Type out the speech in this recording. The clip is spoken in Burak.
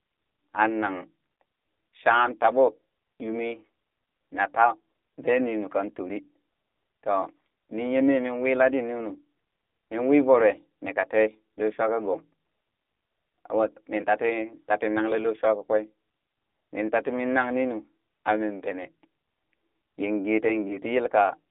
an nang shaan taɓoo uu mi nataa vee ninu kan turii toh min yeme min wi ladit ninu min wi voro mika tee loo shuwa ka gom awa min tatin tatin nangle looshuwa kwee min ta timin nan ninu. amin benee yin gee teen ti yelka